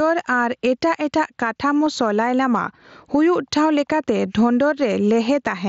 ᱟᱨ ᱮᱴᱟᱜ ᱮᱴᱟᱜ ᱠᱟᱴᱷᱟᱢᱳ ᱥᱩᱞᱟᱭ ᱞᱟᱢᱟ; ᱦᱩᱭᱩᱜ ᱴᱷᱟᱣ ᱞᱮᱠᱟᱛᱮ ᱰᱷᱚᱸᱰᱚᱨ ᱨᱮ ᱞᱮᱦᱮ ᱛᱟᱦᱮᱸᱱᱟ